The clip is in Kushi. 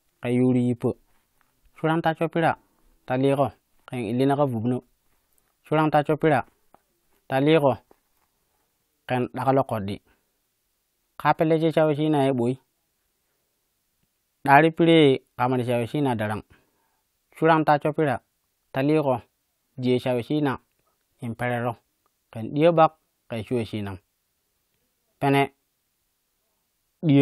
ken yuuru yippa, shuran tashsho pira ti liiko ken illina ka vubna shuran tashsho pira ta liiko ƙen daklo ƙoɗɗi ƙaa pelle she sha uleshina ye ɓoi ɗa ti piree kama ti sha uleshina darang shuran tashsho pira ta liiko jiye sha uleshina in perero ƙen diya ɓak kei shu uleshinan pene